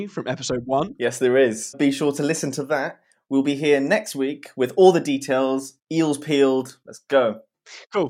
from episode one. Yes, there is. Be sure to listen to that. We'll be here next week with all the details. Eels peeled. Let's go. Cool.